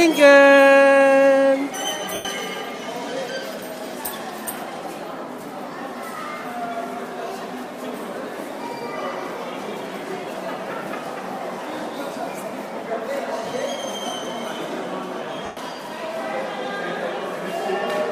Lincoln!